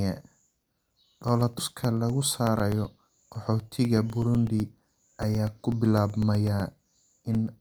Dhoolatuska lagu saarayo qaxootiga Burundi ayaa ku bilaabmaya in